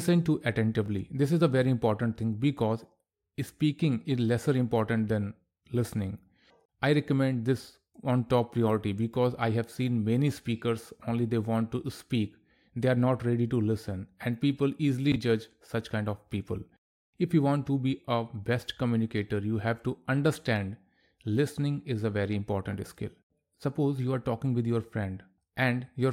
Listen to attentively. This is a very important thing because speaking is lesser important than listening. I recommend this on top priority because I have seen many speakers only they want to speak. They are not ready to listen and people easily judge such kind of people. If you want to be a best communicator, you have to understand listening is a very important skill. Suppose you are talking with your friend and your